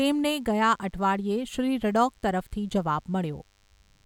તેમને ગયા અઠવાડિયે શ્રી રડૉક તરફથી જવાબ મળ્યો.